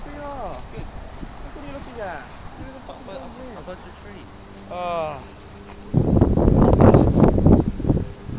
are. Good. Look what are you looking at? Look at the bottom a bunch of trees. Oh.